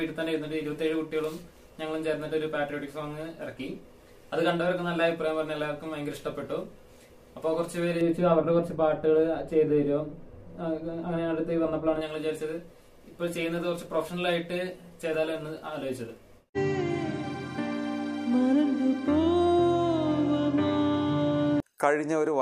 വീട്ടിൽ തന്നെ ഇരുന്നിട്ട് ഇരുപത്തേഴ് കുട്ടികളും ഞങ്ങളും ചേർന്നിട്ട് ഒരു പാട്രിയോട്ടിക് സോങ് ഇറക്കി അത് കണ്ടവർക്ക് നല്ല അഭിപ്രായം പറഞ്ഞു എല്ലാവർക്കും ഭയങ്കര ഇഷ്ടപ്പെട്ടു അപ്പോൾ കുറച്ച് പേര് ചോദിച്ചു അവരുടെ കുറച്ച് പാട്ടുകൾ ചെയ്തു തരുമോ അങ്ങനെ അടുത്ത് വന്നപ്പോഴാണ് ഞങ്ങൾ വിചാരിച്ചത് ഇപ്പോൾ ചെയ്യുന്നത് കുറച്ച് പ്രൊഫഷണൽ ആയിട്ട് ചെയ്താലോ എന്ന് ആലോചിച്ചത് കഴിഞ്ഞ ഒരു